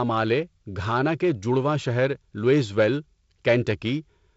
Tamale, Ghana کے جڑواں شہر لوئیزویل، کینٹکی،